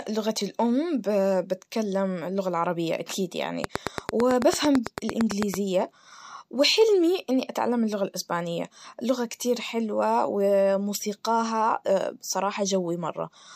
لغتي الأم بتكلم اللغة العربية أكيد يعني, وبفهم الإنجليزية, وحلمي إني أتعلم اللغة الأسبانية, لغة كتير حلوة, وموسيقاها بصراحة جوي مرة,